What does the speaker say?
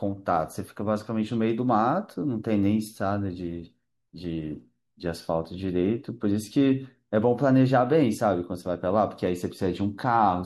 contatos. Você fica basicamente no meio do mato, não tem nem estrada de, de, de asfalto direito. Por isso que é bom planejar bem, sabe, quando você vai para lá, porque aí você precisa de um carro,